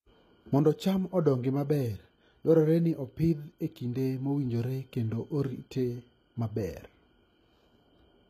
Mondo cham odongi maber, dwarore ni opidhe e kinde mowinjore kendo orite maber.